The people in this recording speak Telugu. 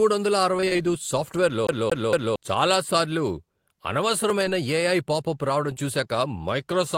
మూడొందల ఆరవై ఐదు సాఫ్ట్వేర్లో చాలాసార్లు అనవసరమైన ఎఐ పాప్అప్ రావడం చూసాక మైక్రోసాఫ్ట్